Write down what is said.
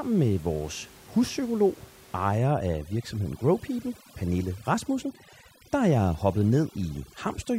sammen med vores huspsykolog, ejer af virksomheden Grow People, Pernille Rasmussen, der er jeg hoppet ned i hamsterhjulet